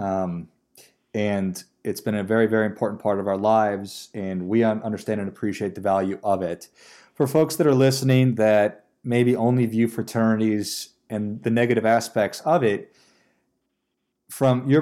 um, and it's been a very, very important part of our lives, and we understand and appreciate the value of it. For folks that are listening, that maybe only view fraternities and the negative aspects of it. From your